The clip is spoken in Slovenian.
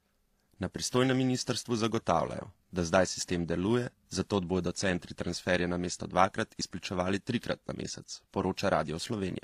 Na pristojnem ministrstvu zagotavljajo, da zdaj sistem deluje, zato bodo centri transferje namesto dvakrat, izplačevali trikrat na mesec, poroča Radio Slovenija.